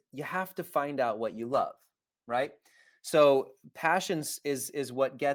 you have to find out what you love, right? So passion is is what gets